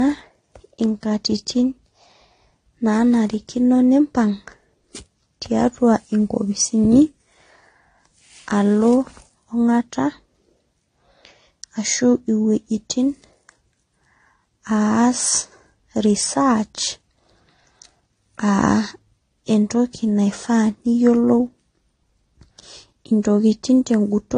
inkatitin naa narikino nimpang' tiatua inkopisini alo ong'atu ashu iwejitin aas research aa entoki naifaa niyiolou intokitin teguton